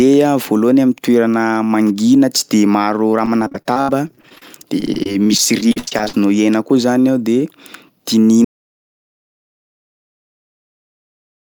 mandeha iha voalohany am'toerana mangina tsy de maro raha manabataba de misy rivotry azonao iaina koa zany ao de dinihinao